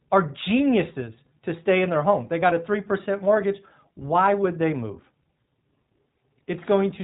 are geniuses to stay in their home. They got a 3% mortgage. Why would they move? It's going to